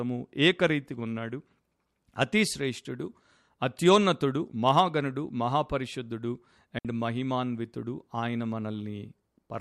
ఏకరీతిగా ఉన్నాడు అతి శ్రేష్ఠుడు అత్యోన్నతుడు మహాగణుడు మహాపరిశుద్ధుడు అండ్ మహిమాన్వితుడు ఆయన మనల్ని